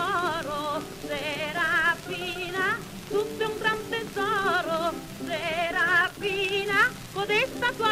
tesoro Serafina, tutto un gran tesoro Serafina, codesta tua